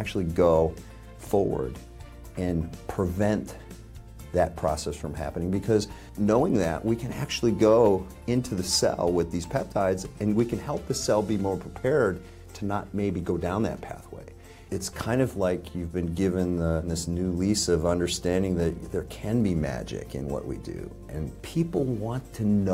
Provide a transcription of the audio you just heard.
actually go forward and prevent that process from happening because knowing that we can actually go into the cell with these peptides and we can help the cell be more prepared to not maybe go down that pathway. It's kind of like you've been given the, this new lease of understanding that there can be magic in what we do. And people want to know